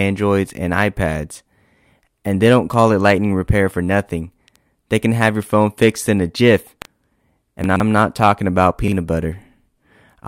Androids and iPads. And they don't call it lightning repair for nothing. They can have your phone fixed in a jiff. And I'm not talking about peanut butter.